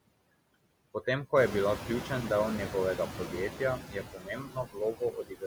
Potem ko je bila ključen del njegovega podjetja, je pomembno vlogo